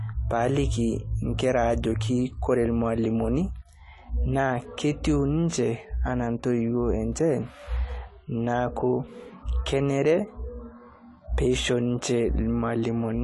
paliki nkera ajoki kore lmalimoni ketiu ninche atua ntoiwuo enche naaku kenere peishoo nince lmalimoni